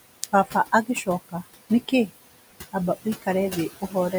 Baba agĩcokia, "Nĩ kĩĩ? Amba ũikare thĩ na ũhoorere."